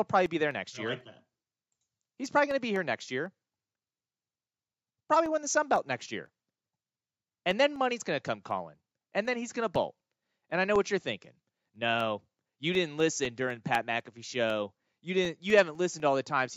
probably be there next I year. Like he's probably going to be here next year. Probably win the Sun Belt next year. And then money's going to come calling. And then he's going to bolt. And I know what you're thinking. No, you didn't listen during Pat McAfee show. You didn't you haven't listened all the times